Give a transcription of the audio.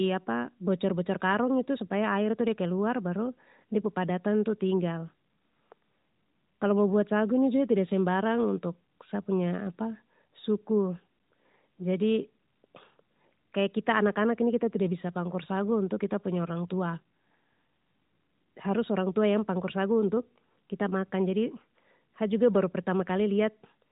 bocor bocor karung itu supaya air itu de keluar baru de pu padatan tu tinggal. Kalo mau buat sagu ini juga tidak sembarang untuk sa punya suku, jadi, kaya kita anak anak ini kita tidak bisa pangkur sagu untuk kita punya orang tua, harus orang tua yang pangkur sagu untuk kita makan jadi, ha juga baru pertama kali lihat